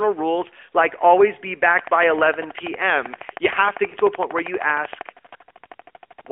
rules like always be back by 11 p.m. You have to get to a point where you ask,